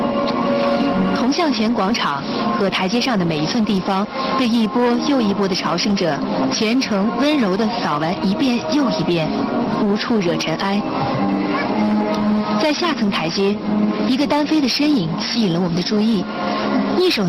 从向前广场和台阶上的每一寸地方，被一波又一波的朝圣者虔诚、温柔地扫完一遍又一遍，无处惹尘埃。在下层台阶，一个单飞的身影吸引了我们的注意，一手